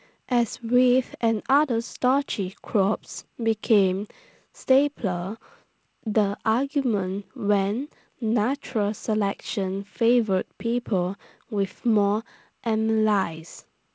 as wheat and other starchy crops became staples the argument went natural selection favoured people with more amylase